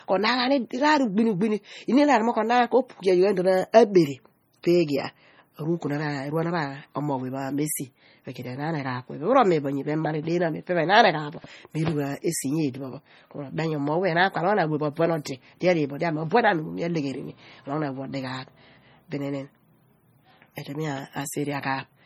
ro naghan raar ugbo ni ugbi ni ugbi ni mo ko neghan ku opuki ghan iduon reberi eeghi ruukuna r'eeruanaan pho acrist omogh awe pho mee sucom ipe ku idi enaan pho eghaaph ku iphen romiin ghan bo sien pho pu ema redeenaan mo ipe enaan eghaaph bo me eru ni esu nyi idi pho pho ku mu ra bem ghan mo omoogh awe pho ku aloghunaan dighaagh buen odi odi alegheri bo odi abem mu buen odi mo odi alegheri eloghonaan we pho deghaagh bininim ku ipe bim ku idi mi aseere aghaaph.